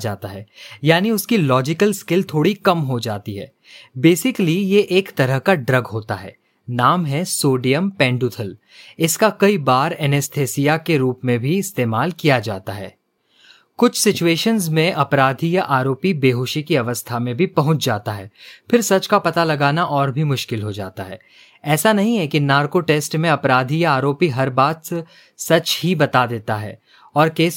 जाता है यानी उसकी लॉजिकल स्किल थोड़ी कम हो जाती है बेसिकली ये एक तरह का ड्रग होता है नाम है सोडियम पेंडुथल इसका कई बार एनेस्थेसिया के रूप में भी इस्तेमाल किया जाता है कुछ सिचुएशंस में अपराधी या आरोपी बेहोशी की अवस्था में भी पहुंच जाता है फिर सच का पता लगाना और भी मुश्किल हो जाता है ऐसा नहीं है कि नार्को टेस्ट में अपराधी या आरोपी हर बात सच ही बता देता है और केस